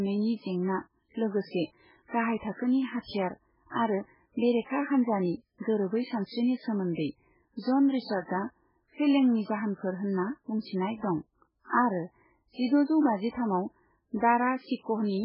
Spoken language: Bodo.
जेंना, लोगोसे गाहाय थाखोनि हाथियार आरो बेरेखा हानजानि गोरोबै सानस्रिनि सोमोन्दै ज'न रिचार्ड्सआ फेलेंनि जाहोनफोर होन्ना बुंथिनाय दं, आरो जिद'जौ बाजिथामआव दारा शिक'हनि